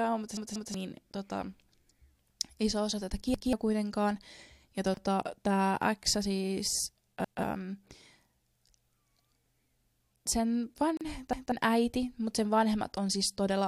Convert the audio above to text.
joo, mutta se ei ole niin tota, iso osa tätä kirjaa kuitenkaan. Ja tota, tämä X siis, äm, sen, vanhe, tai sen äiti, mutta sen vanhemmat on siis todella